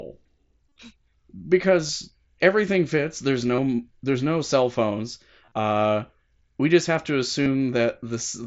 Bowl, because everything fits. There's no there's no cell phones. Uh, we just have to assume that this